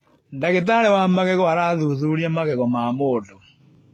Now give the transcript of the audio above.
Ndagĩtarĩ wa magego arathuthuria magego ma mũndũ.